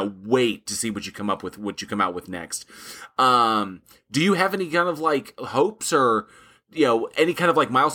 cannot wait to see what you come up with, what you come out with next. Um, do you have any kind of like hopes or you know any kind of like milestones